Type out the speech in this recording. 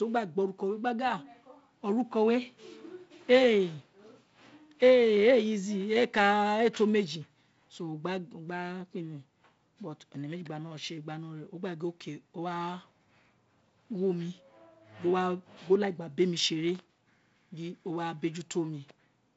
ti o gba gbo oruko o gba gin a oruko we ēē easy ēē ka to meji owun gba kin mi ene meji gba nogba se gba re owun o gba o wa gho mi o like gba be mi se re gin o wa bejuto mi,